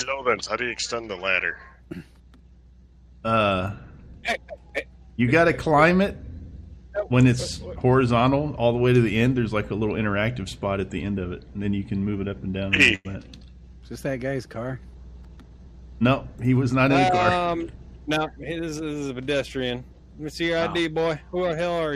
Lorenz, how do you extend the ladder? Uh you gotta climb it when it's horizontal all the way to the end, there's like a little interactive spot at the end of it, and then you can move it up and down. And this that guy's car? No, he was not in the car. Um, no, this is a pedestrian. Let me see your ID, oh. Ah. boy. Who the hell are